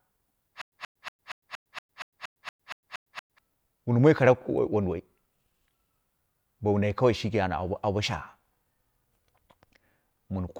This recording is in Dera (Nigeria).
wu maigoro wonduwoi bowu nai kawai shi kenan au bo shaagha. Mɨn